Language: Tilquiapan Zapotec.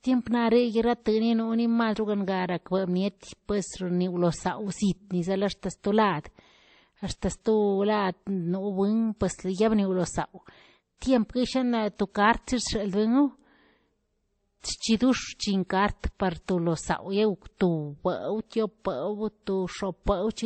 tiempnarenirat yeninonimarcho garakwemietch pues sinorisauts yizilaxtobtostad axta stolate nowin pues yabli nos', tiempo keshinato archeseldawnoꞌo, chchidox̱ꞌshinꞌ gart par tolo sawꞌoctuweꞌe, otiwap, wtox̱opauch,